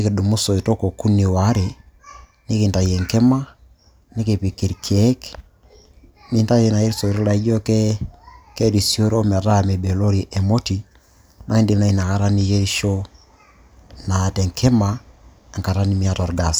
nikidumu soitok okuni, waare, nikintayu enkima nikipik irkeek, nintayu naaji isoitok laijo kerisioro metaa meibelori emoti naa in'dim naai inakata niyierisho te nkima enkata nimiyata orgas.